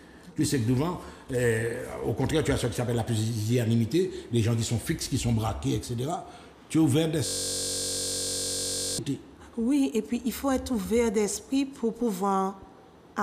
Tu sais que devant, eh, au contraire, tu as ce qui s'appelle la pusillanimité, les gens qui sont fixes, qui sont braqués, etc. Tu es ouvert d'esprit. écouter. Oui, et puis il faut être ouvert d'esprit pour pouvoir